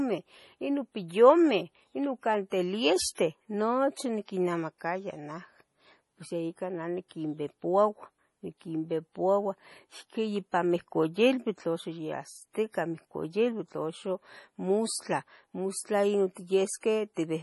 inopiyumeh nocantelixteh, nochi niquinamacayah nah pos ya ica non niquinbepuaba, niquinbepuaba ixpayemehcoilbitl ixyahasitica mihcueiluitl uxo mostla, mostla intiyesqueh